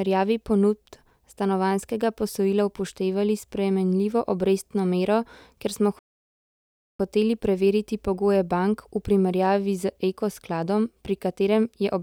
primerjavi ponudb stanovanjskega posojila upoštevali spremenljivo obrestno mero, ker smo hoteli preveriti pogoje bank v primerjavi z Eko skladom, pri katerem je